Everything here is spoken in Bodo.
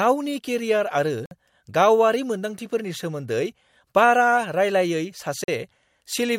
गावनि केरियार आरो गावारि मोन्दांथिफोरनि सोमोन्दै बारा रायलायै सासे